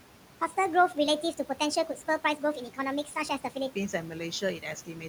faster growth relative to potential could spur price growth in economies such as the Philippines and Malaysia it estimated